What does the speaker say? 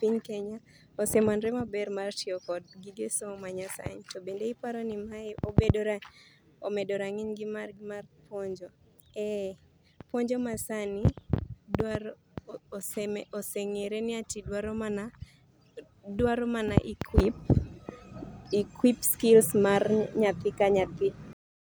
Eeeh, puonjo masani dwaro, osengere ni ati dwaro mana, dwaro mana equip, equip skills mar nyathi ka nyathi